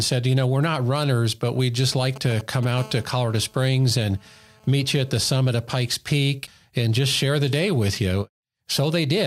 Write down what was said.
said, you know, we're not runners, but we'd just like to come out to Colorado Springs and meet you at the summit of Pikes Peak and just share the day with you. So they did.